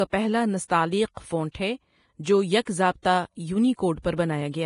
کا پہلا نستعلیق فونٹ ہے جو یکضابطہ یونیکوڈ پر بنایا گیا